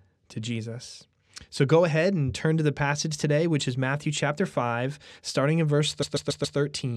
to Jesus. So go ahead and turn to the passage today, which is Matthew chapter 5, starting in verse 13,